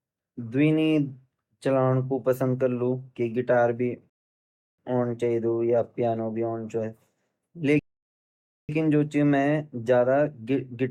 द्वी छलौंड पसंद करलु की गिटार भी अर पियानो भी लेकिन जू ची मैं ज़्यादा